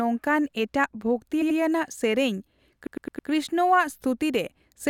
ᱱᱚᱝᱠᱟᱱ ᱮᱴᱟᱜ ᱵᱷᱚᱠᱛᱤᱭᱟᱱᱟᱜ ᱥᱮᱨᱮᱧ ᱠᱨᱤᱥᱱᱚᱣᱟᱜ ᱥᱛᱩᱛᱤ ᱨᱮ